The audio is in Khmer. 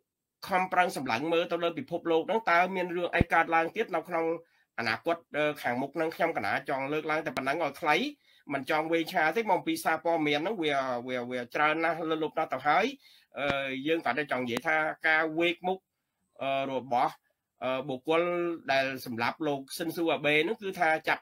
ខំប្រឹងសម្លឹងមើលទៅលើពិភពលោកហ្នឹងតើមានរឿងអីកើតឡើងទៀតនៅក្នុងអនាគតខាងមុខហ្នឹងខ្ញុំកណាចង់លើកឡើងតែប៉ុណ្ណឹងឲ្យខ្លីមិនចង់វេឆាទេមកពីសារព័ត៌មានហ្នឹងវាវាវាច្រើនណាស់លលប់ណាស់ទៅហើយយើងក៏តែចង់និយាយថាការវេកមុខរបស់បុគ្គលដែលសម្រាប់លោកស៊ិនស៊ូអាបេហ្នឹងគឺថាចាប់